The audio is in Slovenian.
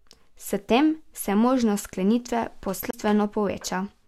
S tem se možnost sklenitve posla bistveno poveča.